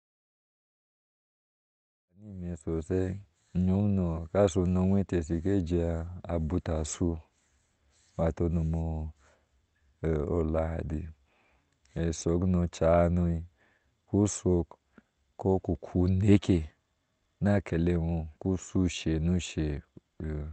onom jweme shuku jike shea ni ime sosai nyomno kashu unom eteh shike jɛɛ abuta ashu wato unom o lahadi be shok no cahano, be shok, buku khuh uneke ka kele no ushuu ushe nu ushe